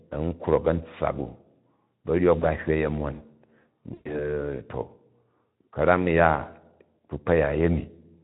a̱n kvok a̱ntssak u̱, u̱ ba̱ ryok ba bwei a̱ma to ka̱ram a̱ya kpukpai ya yemi.